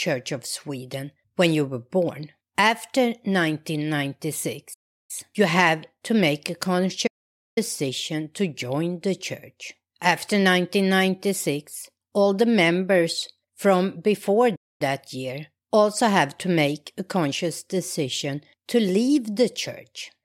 Church of Sweden when you were born. After 1996, you have to make a conscious decision to join the church. After 1996, all the members from before that year also have to make a conscious decision to leave the church.